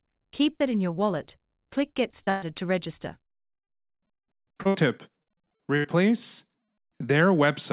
Keep that in your wallet. Click get started to register. Pro tip: Replace their website